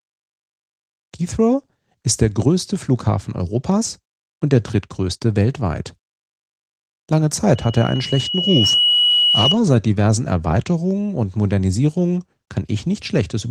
Heathrow ist der größte Flughafen Europas und der drittgrößte weltweit. Lange Zeit hatte er einen schlechten Ruf, aber seit diversen Erweiterungen und Modernisierungen kann ich nichts Schlechtes über